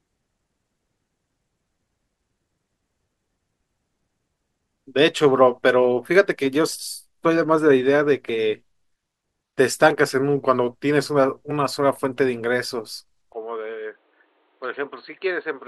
De hecho, bro, pero fíjate que yo estoy más de la idea de que te estancas en un, cuando tienes una, una sola fuente de ingresos, como de, por ejemplo, si quieres